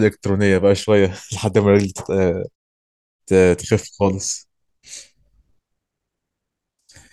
الالكترونيه بقى شويه لحد ما رجلي تت- آه، ت- تخف خالص